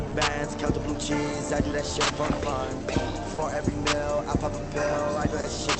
bands, count the blue cheese, I do that shit for fun.